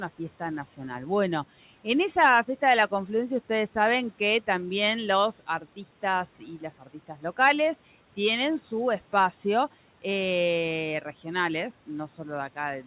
una fiesta nacional. Bueno, en esa fiesta de la confluencia ustedes saben que también los artistas y las artistas locales tienen su espacio eh, regionales, no solo de acá,